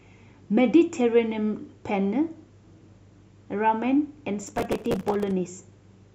Mediterranean Penne Ramen and Spaghetti Bolognese